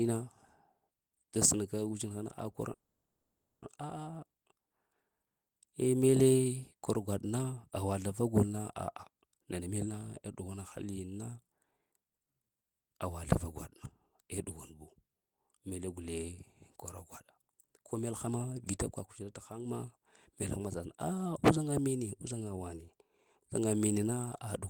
na, da sənka uzhinha na akwara?? Eh mele kor gwaɗ na awazlara gol na a. a nana mel na da ɗəghwa na haluyun na awazlava gwaɗ na eh ɗughwa buwo, mele gule hwara gwaɗa, ko melha ma vita kwakusal ta haŋ ma ah uzhaŋa mene uzhaŋa wane uzhaŋa men na ah